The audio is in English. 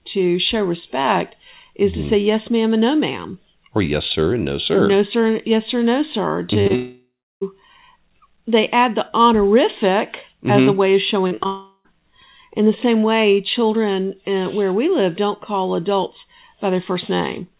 to show respect is mm-hmm. to say yes, ma'am, and no, ma'am or yes sir and no sir no sir yes sir no sir to mm-hmm. they add the honorific mm-hmm. as a way of showing in the same way children uh, where we live don't call adults by their first name